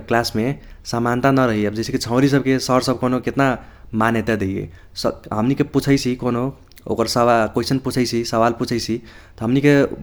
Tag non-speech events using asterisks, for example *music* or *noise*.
क्लासमे समानता न रहैये आब जैसे कि छौरी सबके सर सब कौनो केतना मान्यता देईये। *unintelligible* हमनीके पूछैसि कौनो ओकर सवाल क्वेशन पूछैसि सवाल पूछैसि त हमनीके